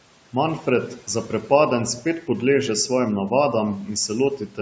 Manfred zaprepaden spet podleže svojim navadam in se loti